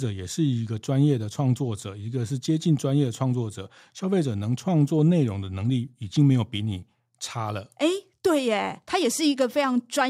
者也是一个专业的创作者，一个是接近专业创作者，消费者能创作内容的能力已经没有比你差了。哎，对耶，他也是一个非常专